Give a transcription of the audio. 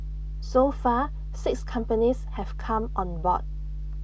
so far six companies have come on board